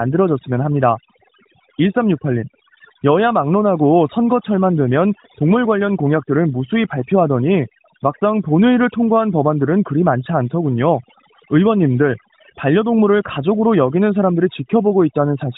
만들어졌으면 합니다. 1368님, 여야 막론하고 선거철만 되면 동물 관련 공약들을 무수히 발표하더니 막상 본회의를 통과한 법안들은 그리 많지 않더군요. 의원님들, 반려동물을 가족으로 여기는 사람들이 지켜보고 있다는 사실